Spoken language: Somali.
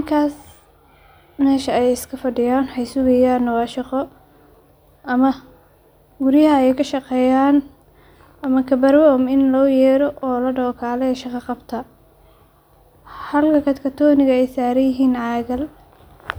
mesha ayay iskafadiyan, waxay sugayan waa shaqo ama guriya ayay kashaqeyan, ama kaberwo ini loyero ladoho kaliya shaqa qabta, halka katkotoniga aay saranyihin cagal